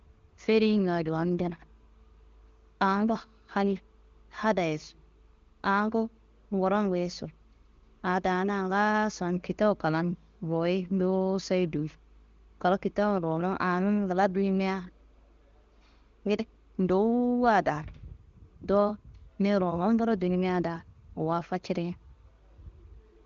feringa juwandina angu hal hadayeso, angu nguronguyeso, aa daana ngaason kitawu klan ruwuyi ndusoyi duyi, kla kitawu ruwunun anun ngla dunimia ngili ndowuwa daan, do niyi ruwunumburo dunimia daa wa facirin.